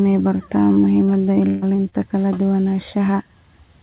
inay bartaan muhiimadda ilaalinta kala duwanaanshaha